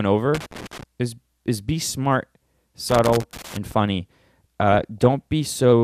over is is be smart, subtle, and funny. Uh, don't be so